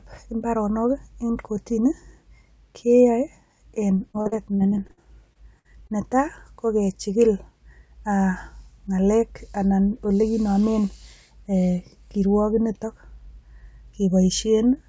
imbaroonok i,koen kotini keyooe en oret neniin. Netai kokechigil ngalek annan ole kikinomen kirwoketnitok. Keboishien